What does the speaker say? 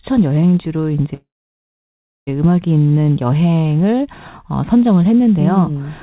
추천 여행지로 이제 음악이 있는 여행을 어, 선정을 했는데요. 음.